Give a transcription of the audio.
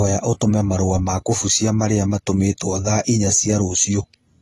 ũtũme marũa ma kũbucia marĩa matũmĩtwo thaa inya cia rũciũ